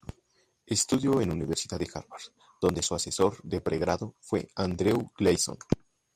Estudió en Universidad de Harvard, donde su asesor de pregrado fue Andrew Gleason.